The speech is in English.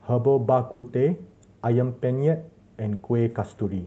Herbal Bak Ku Teh Ayam Penyet and Kueh Kasturi